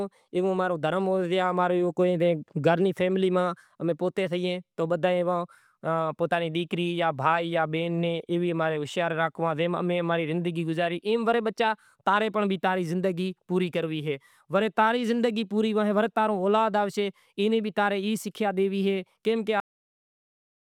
سناتن دھرم ریو جیکو فئملی ماں پوتے تھئیں بدہے پوتاں نیں ڈیکری بھائی یا بیہں ناں ہوشیار راکھساں جے ماں اماری زندگی گزاری ایم وری بچا تاں ری زندگی بھی پوری کرنوی اے پر تاں ری زندگی بھی وری تاں رو اولاد آوشے تے ناں بھی ای سکھیا ڈینڑی اے چاں کہ